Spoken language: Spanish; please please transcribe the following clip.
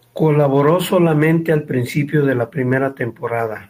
Colaboró solamente al principio de la primera temporada.